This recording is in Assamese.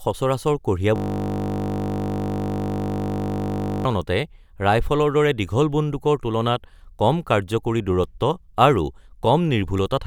সচৰাচৰ কঢ়িয়াবলৈ সাধাৰণতে ৰাইফলৰ দৰে দীঘল বন্দুকৰ তুলনাত কম কাৰ্যকৰী দূৰত্ব আৰু কম নিৰ্ভূলতা